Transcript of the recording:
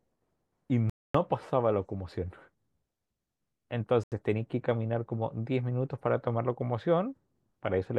y no pasaba locomoción. Entonces tenías que caminar como 10 minutos para tomar locomoción. Para eso le